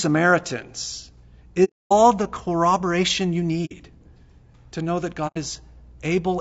Samaritans is all the corroboration you need to know that God is able